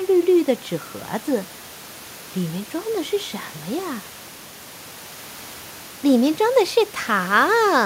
绿绿的纸盒子，里面装的是什么呀？里面装的是糖，